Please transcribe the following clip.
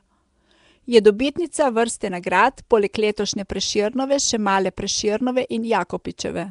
Je dobitnica vrste nagrad, poleg letošnje Prešernove še male Prešernove in Jakopičeve.